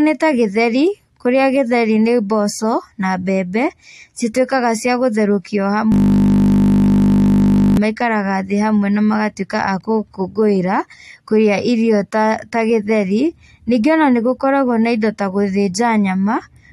nĩta gĩtheri kũrĩa gĩtheri nĩ mboco na mbebe citwĩkaga cia gũtherũkio hamwe nĩmaikaraga thĩĩ hamwe na magatwíka a kũkũngũĩra kũrĩa irio ta ta gĩtheri ningĩ ona nĩgũkoragwo na indo ta gúthĩnja nyama